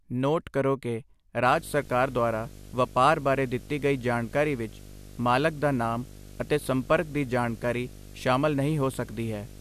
Note ਕਰੋ ਕਿ, ਰਾਜ ਸਰਕਾਰ ਦੁਆਰਾ ਵਪਾਰ ਬਾਰੇ ਦਿੱਤੀ ਗਈ ਜਾਣਕਾਰੀ ਵਿੱਚ ਮਾਲਕ ਦਾ ਨਾਮ ਅਤੇ ਸੰਪਰਕ ਦੀ ਜਾਣਕਾਰੀ ਸ਼ਾਮਲ ਨਹੀਂ ਹੋ ਸਕਦੀ ਹੈ।